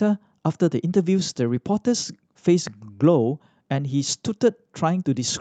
after the interviews the reporter's face glow and he stuttered trying to describe